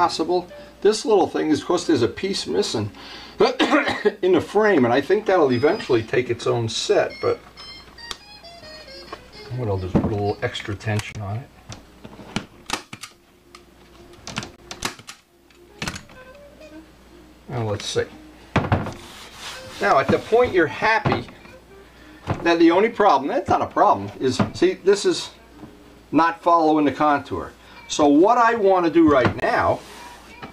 possible. This little thing is, of course, there's a piece missing in the frame, and I think that'll eventually take its own set, but what I'll just put a little extra tension on it. Now let's see. Now at the point you're happy, now the only problem, that's not a problem, is see this is not following the contour. So what I want to do right now